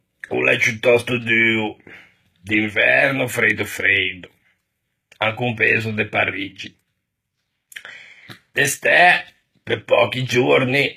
o l'é ciutòsto duo, d'inverno freido freido, ancon pezo de Pariggi, de stæ, pe pöchi giorni,